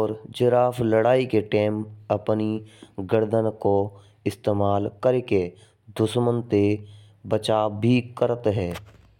और जिराफ लड़ाई के टाइम अपनी गर्दन को इस्तेमाल करके दुश्मन से बचाव भी करत है।